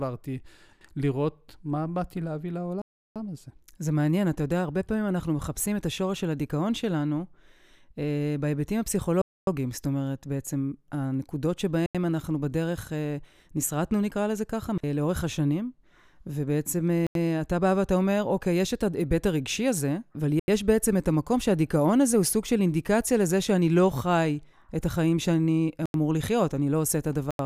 עברתי, לראות מה באתי להביא לעולם הזה. זה מעניין, אתה יודע, הרבה פעמים אנחנו מחפשים את השורש של הדיכאון שלנו אה, בהיבטים הפסיכולוגיים. זאת אומרת, בעצם הנקודות שבהן אנחנו בדרך אה, נסרטנו, נקרא לזה ככה, אה, לאורך השנים. ובעצם אה, אתה בא ואתה אומר, אוקיי, יש את ההיבט הרגשי הזה, אבל יש בעצם את המקום שהדיכאון הזה הוא סוג של אינדיקציה לזה שאני לא חי את החיים שאני אמור לחיות, אני לא עושה את הדבר